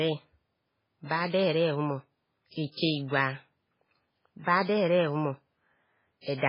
bado ere humo eche higwa, jado ere humo edare